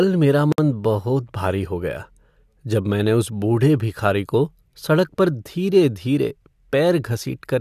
कल मेरा मन बहुत भारी हो गया जब मैंने उस बूढ़े भिखारी को सड़क पर धीरे धीरे पैर घसीट कर